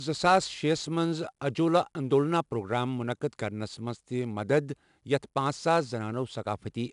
کٔرزٕساس شے ہَس منٛز 'اجوالا اندولنا' پروگرام مُنعقد کرنَس منٛز تہِ مدد یتھ پانژھ ساس زنانو ثقافتی